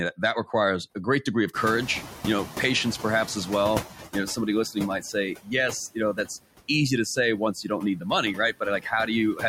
that, that, requires a great degree of courage, you know, patience perhaps as well. You know, somebody listening might say, yes, you know, that's easy to say once you don't need the money, right? But like, how do you how